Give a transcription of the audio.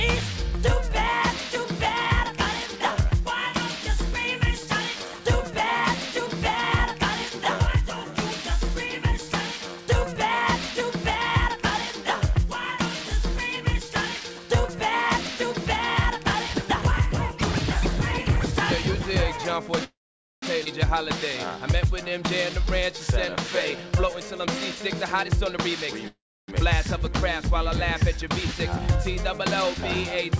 John Forte major holiday. I met with MJ in the ranch in Santa Fe. Floating till I'm seasick, the hottest on the remix. Blast up a craft while I laugh at your V6. T double O, B A to